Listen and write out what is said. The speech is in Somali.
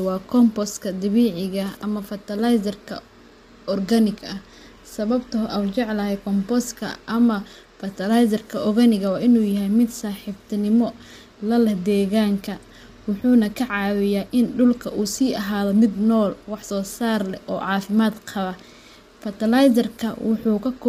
waa compostka dabiiciga ah ama fertilizerka organika ah. Sababta aan u jeclahay compostka ama fertilizerka organika waa in uu yahay mid saaxiibtinimo la leh deegaanka, wuxuuna ka caawiyaa in dhulka uu sii ahaado mid nool, wax soo saar leh, oo caafimaad qaba. Fertilizerkan wuxuu ka